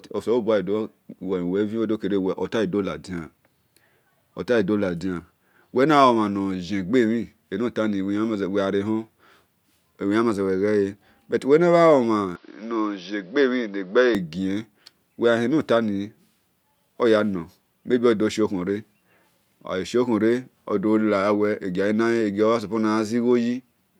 khian egheni oleshie wel na kare wia wel agha buomon nor mhera bhi ye ude enemhera bhiye aghi damheha ene mherabhi yeni ole succeedi sel because ude na bul nor just yehor hon ona riebhor ona yalu ona doderena ebhosa ronia